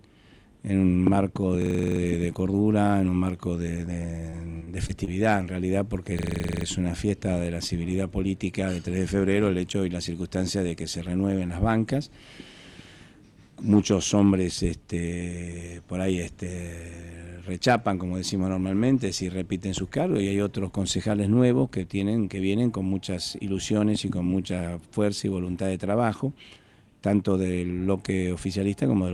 en un marco de, cordura, en un marco de, festividad, en realidad, porque es una fiesta de la civilidad política de 3 de febrero, el hecho y la circunstancia de que se renueven las bancas. Muchos hombres este, por ahí este, rechapan, como decimos normalmente, si repiten sus cargos, y hay otros concejales nuevos que, tienen, que vienen con muchas ilusiones y con mucha fuerza y voluntad de trabajo tanto del bloque oficialista como de